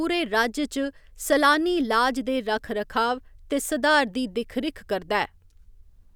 पूरे राज्य च सलानी लाज दे रक्खरखाव ते सधार दी दिक्ख रिक्ख करदा ऐ।